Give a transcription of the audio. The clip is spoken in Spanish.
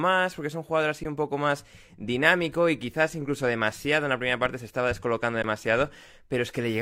más, porque es un jugador así un poco más dinámico y quizás incluso demasiado, en la primera parte se estaba descolocando demasiado, pero es que le